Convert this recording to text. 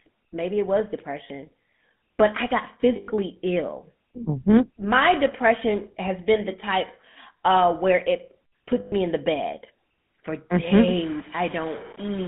maybe it was depression, but I got physically ill. Mm-hmm. My depression has been the type uh, where it puts me in the bed for mm-hmm. days. Mm-hmm. I don't eat.